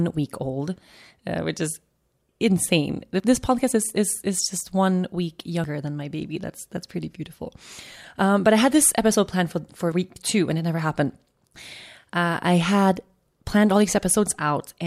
week old, uh, which is insane. This podcast is is is just one week younger than my baby. That's that's pretty beautiful. Um, but I had this episode planned for for week two, and it never happened. Uh, I had planned all these episodes out,